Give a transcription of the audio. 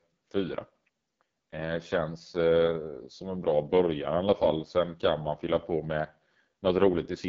4 känns eh, som en bra början i alla fall. Sen kan man fylla på med något roligt i